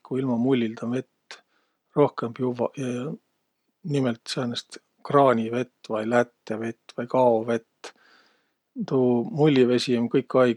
ilma mullilda vett rohkõmb juvvaq ja nimelt säänest kraanivett vai lättevett vai kaovett. Tuu mullivesi um kõik aig